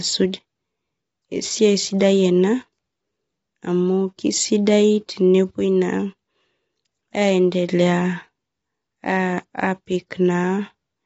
asuj esiai sidai ena amu kesidai enepuoi na aendelea na piki